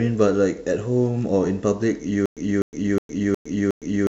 mean but like at home or in public you